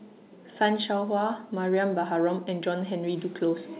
fan Shao Hua Mariam Baharom and John Henry Duclos